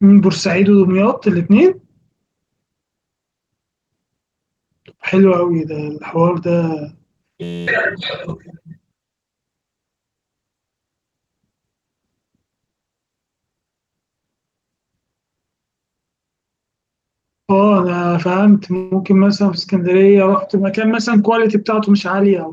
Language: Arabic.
مم، بورسعيد ودمياط الاتنين حلو قوي ده الحوار ده اه انا فهمت ممكن مثلا في اسكندريه رحت مكان مثلا الكواليتي بتاعته مش عاليه او